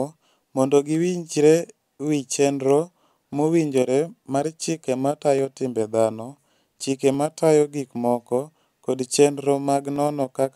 mondo giwinjre wi chenro mowinjore mar chike matayo timbe dhano, chike matayo gik moko, kod chenro mag nono kaka